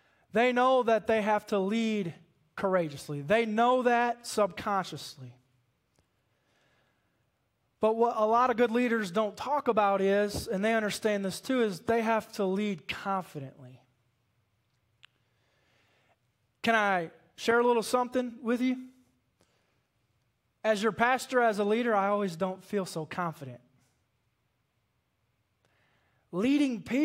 They know that they have to lead courageously, they know that subconsciously. But what a lot of good leaders don't talk about is, and they understand this too, is they have to lead confidently. Can I share a little something with you? As your pastor, as a leader, I always don't feel so confident. Leading